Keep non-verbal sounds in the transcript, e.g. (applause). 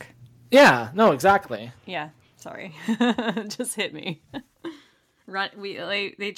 Yeah, no, exactly. Yeah, sorry. (laughs) Just hit me. (laughs) Run we like, they